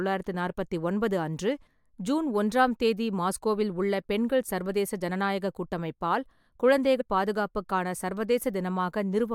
தொள்ளாயிரத்து நாற்பத்தி ஒன்பது அன்று, ஜூன் ஒன்றாம் தேதி மாஸ்கோவில் உள்ள பெண்கள் சர்வதேச ஜனநாயகக் கூட்டமைப்பால் குழந்தைகள் பாதுகாப்புக்கான சர்வதேச தினமாக